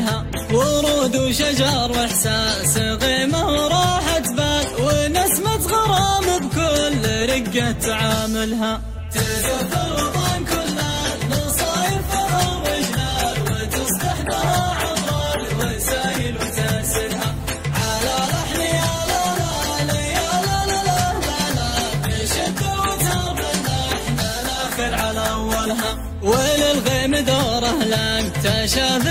ورود وشجر وإحساس غيمة وراحة بال ونسمة غرام بكل رقة تعاملها تزود الوطن كله لصايف الرجال جمالها وللغيم دوره لا اكتشف